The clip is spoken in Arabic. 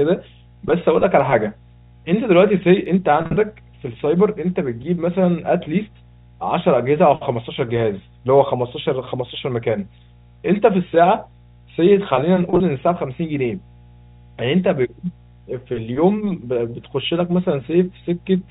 كده بس اقول لك على حاجه انت دلوقتي سي انت عندك في السايبر انت بتجيب مثلا اتليست 10 اجهزه او 15 جهاز اللي هو 15 15 مكان انت في الساعه سي خلينا نقول ان الساعه ب 50 جنيه يعني انت ب... في اليوم ب... بتخش لك مثلا سي في سكه